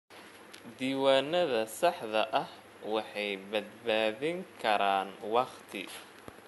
Diiwaanada saxda ah waxay badbaadin karaan waqti.